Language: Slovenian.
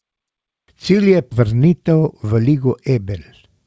Cilj je vrnitev v Ligo Ebel.